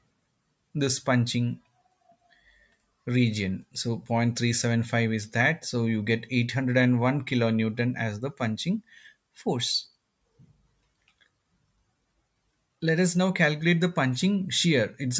this punching region. So 0.375 is that. So you get 801 kilonewton as the punching force. Let us now calculate the punching shear. It's